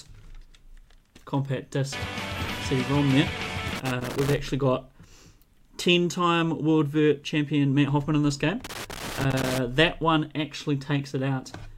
compact disc CD-ROM there. Uh, we've actually got 10-time World Vert champion Matt Hoffman in this game. Uh, that one actually takes it out.